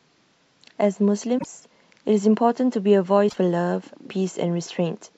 as Muslims IT is important to be A voice for love peace and restraint